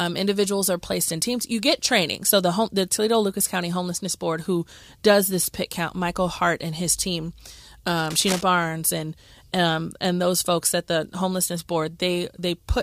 um, individuals are placed in teams. You get training. So the home, the Toledo Lucas County Homelessness Board who does this pit count, Michael Hart and his team um, Sheena Barnes and um, and those folks at the homelessness board they they put